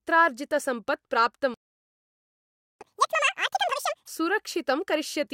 पित्रार्जितसम्पत् प्राप्तम् यत् मम आर्थिकं भविष्यं सुरक्षितं करिष्यति।